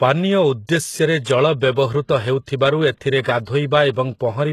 ପାନୀୟ ଉଦ୍ଦେଶ୍ୟରେ ଜଳ ବ୍ୟବହୃତ ହେଉଥିବାରୁ ଏଥିରେ ଗାଧୋଇବା ଏବଂ ପହଁରିବା